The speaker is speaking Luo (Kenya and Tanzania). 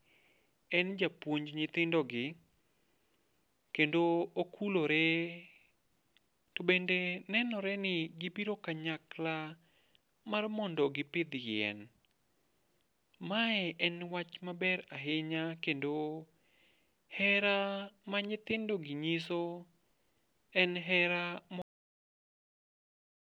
en japuonj nyithindogi, kendo okulore. To bende nenore ni gibiro kanyakla mar mondo gipidh yien. Mae en wach maber ahinya, to kendo hera ma nyithindo gi nyiso en hera